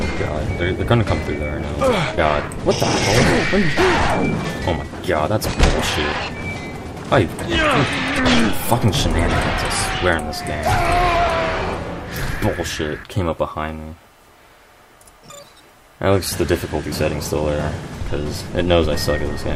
Oh, they're, gonna come through there now. god. What the hell? Oh my god, that's bullshit. Oh, fucking shenanigans, I swear, in this game. Bullshit came up behind me. That looks the difficulty setting still there, because it knows I suck at this game.